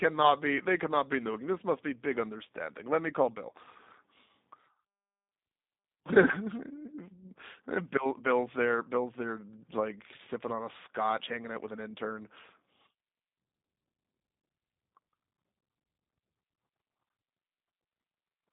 cannot be. They cannot be nuking. This must be big understanding. Let me call Bill." Bill, Bill's there. Bill's there, like sipping on a scotch, hanging out with an intern.